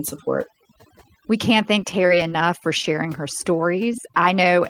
support. We can't thank Terry enough for sharing her stories. I know